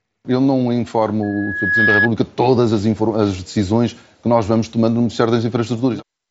Eu não informo o Sr. Presidente da República todas as, as decisões que nós vamos tomando no Ministério das Infraestruturas.